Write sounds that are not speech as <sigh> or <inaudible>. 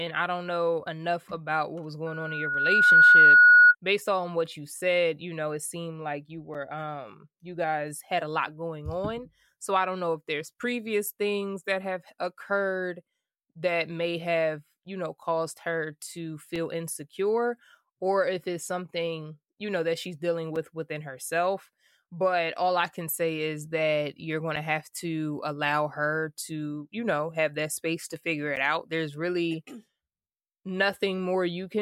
and I don't know enough about what was going on in your relationship. Based on what you said, you know, it seemed like you were um you guys had a lot going on. So I don't know if there's previous things that have occurred that may have, you know, caused her to feel insecure or if it's something, you know, that she's dealing with within herself. But all I can say is that you're going to have to allow her to, you know, have that space to figure it out. There's really <clears throat> nothing more you